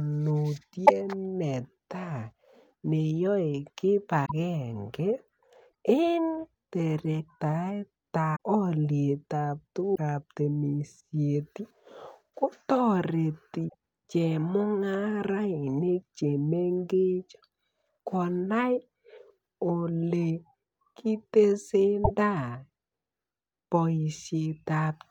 Pongonutiet netai neyoe kipakenge en terektaetab olitab tugukab temisiet kotoreti chemung'arainik chemng'ech konai ole kitesen tai boisietab